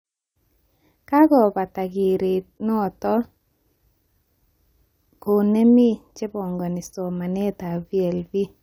Kokakobata keret noto konemi chebangani somanet VLE